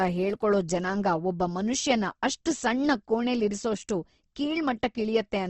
ಹೇಳ್ಕೊಳೋ ಜನಾಂಗ ಒಬ್ಬ ಮನುಷ್ಯನ್ನ ಅಷ್ಟ್ ಸಣ್ಣ ಕೋಣೆಲಿರ್ಸೋಷ್ಟು ಕೀಳ್‌ಮಟ್ಟಕ್ಕಿಳ್ಯತ್ತೆ